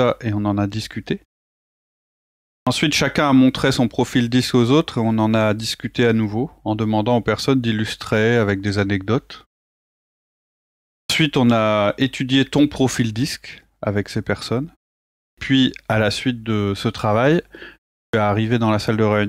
et on en a discuté. Ensuite, chacun a montré son profil disque aux autres et on en a discuté à nouveau en demandant aux personnes d'illustrer avec des anecdotes. Ensuite, on a étudié ton profil disque avec ces personnes. puis, à la suite de ce travail, tu es arrivé dans la salle de